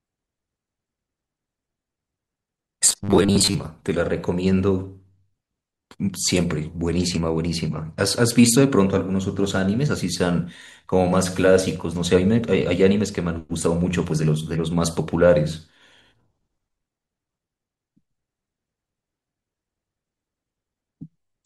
Es buenísima, te la recomiendo siempre, buenísima, buenísima. ¿Has, has visto de pronto algunos otros animes, así sean como más clásicos? No sé, a mí me- hay, hay animes que me han gustado mucho, pues de los, de los más populares.